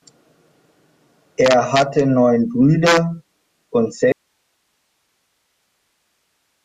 Er hatte neun Brüder und sechs